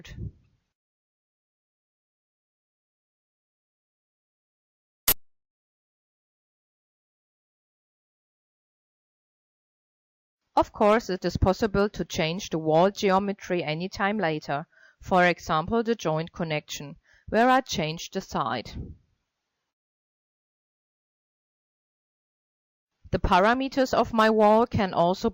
Of course, it is possible to change the wall geometry anytime later, for example the joint connection, where I change the side. The parameters of my wall can also